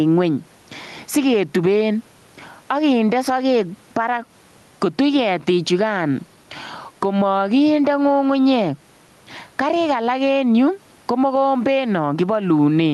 ngweny siketupen ak kindee sokek barak kotuch ketichukan komokinde ngungunyek, karik alak en yu ko mokombet non kibolunen